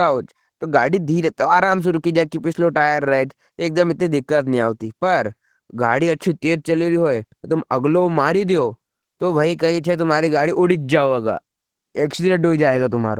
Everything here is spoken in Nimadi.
लगाओच तो गाड़ी धीरे तो आराम से रुकी जाएज की पर गाड़ी अच्छी तेट चलूरी होई तुम अगलो मारी दियो। तो भाई कही चे तुमारी गाड़ी उडिज जावगा एकस्ट्रेट दू जाएगा तुमारो।